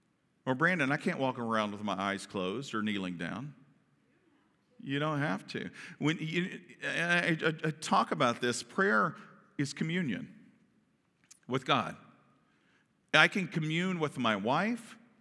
Well, Brandon, I can't walk around with my eyes closed or kneeling down. You don't have to. When you, I, I, I talk about this, prayer is communion with God. I can commune with my wife.